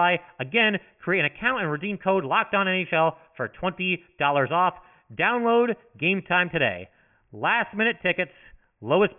Again, create an account and redeem code LOCKEDONNHL for $20 off. Download Game Time today. Last minute tickets, lowest